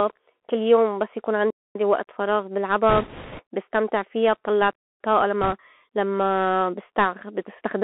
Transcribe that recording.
كل يوم بس يكون عندي وقت فراغ بلعبا، بستمتع فيا، بطلّع طاقة لمّا- لمّا بستع- بستخدما